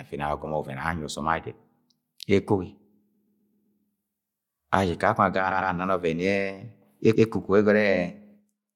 afẹnẹ or agọmọ ọbẹn a anyi ọsọm ajẹ ekogi, ashi kakong agagara ana-ni ovẹn ekokogi yẹ egorẹ